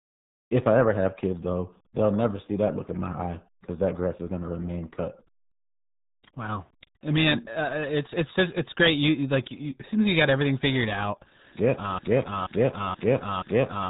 If I ever have kids, though, they'll never see that look in my eye because that grass is going to remain cut. Wow man, uh, it's it's such, it's great. You like you, it seems like you got everything figured out. Yeah. Um.